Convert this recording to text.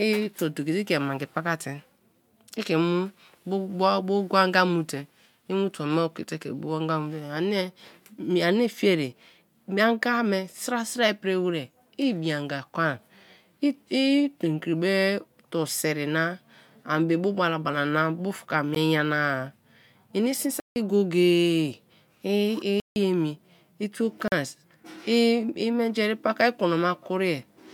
tuo doki te i ke mangi pa kate; i ke mu bu gwa anga mu te; i mu tuo me oki te ke bu anga mute ani fie-a mie anga me sra sra pri wer, ibi anga kon-ai, i tomkri be tors leri na, ani be bu bala bala na, bufka mie nyana, ini si saki go-go-e, i emi, i tuo kan, i menji-i i pa kar, i kon nama koria,